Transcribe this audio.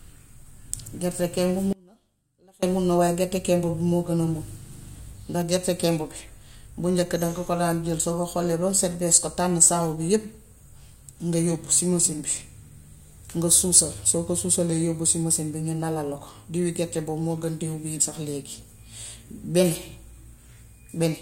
Gerte kemb mun mun na waaye gerte kemb moo gën a mun ndax gerte kemb bi. bu njëkka daŋ ko daan jël, soo ko xollee bam set, bees ko, tànn saabu bi yépp, nga yóbbu si masin bi, nga suusal. Soo ko suusalee yóbbu ci mësin bi, ñu nalal la ko. Diwu gerte booobu, moo gën diw bii sax léegi. Bene bene